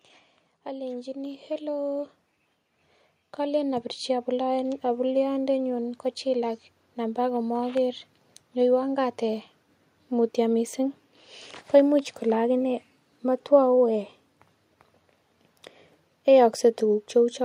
Olenjini: "Hellouw! Kolen abirchi abuleyondenyun kochilak namba komoger, nyoiwon kaat eeh mutyo mising." Koimuch kole ake inee "motwou eeh, yaakse tuguk cheu